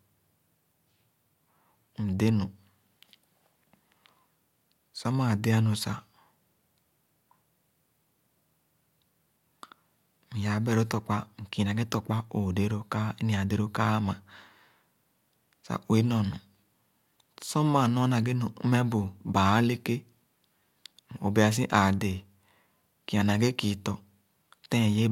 mdé-nu. Sor maa dea-nu sah, m-yaa beh-lov tɔkpa, mkii na ghe tɔkpa é õõh déé loo kaa, nyi-a déé loo kaa ãmã sah ki-wee nɔr nu. Sor maa nɔa na ghe nu mmeh bu baa eleké, m-obeasi ãã dẽẽ, kia na ghe kii tɔ. Tẽẽnyẽẽ